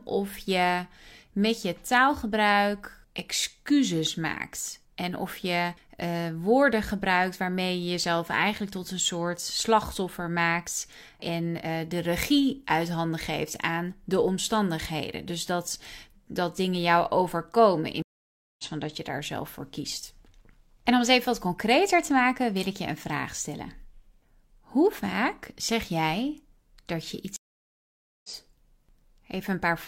of je met je taalgebruik excuses maakt en of je eh, woorden gebruikt waarmee je jezelf eigenlijk tot een soort slachtoffer maakt en eh, de regie uit handen geeft aan de omstandigheden. Dus dat, dat dingen jou overkomen in van dat je daar zelf voor kiest. En om het even wat concreter te maken, wil ik je een vraag stellen. Hoe vaak zeg jij dat je iets kunt? Even een paar